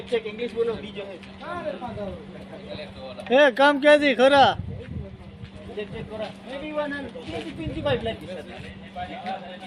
check English बोलो काम क्या जी खरा चेक चेक करा